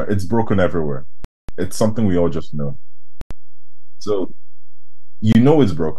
it's broken everywhere. It's something we all just know. So you know it's broken.